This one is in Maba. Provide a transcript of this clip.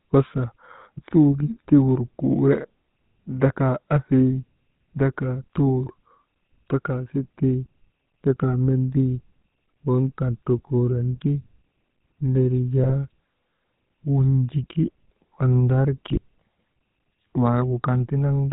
wasa suugin ti wurkuure dakaa asii, dakaa tuur, dakaa sittii, dakaa mendrii waŋ kan trukuren ti neri jaa wunjiki, wandarki waagu kan ti ndaŋ,